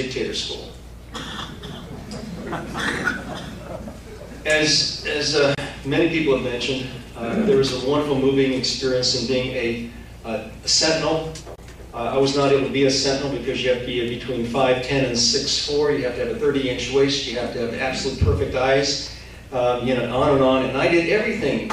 dictator school. As, as uh, many people have mentioned, uh, there was a wonderful moving experience in being a, uh, a sentinel. Uh, I was not able to be a sentinel because you have to be between 5'10 and 6'4. You have to have a 30-inch waist. You have to have absolute perfect eyes. Um, you know, on and on. And I did everything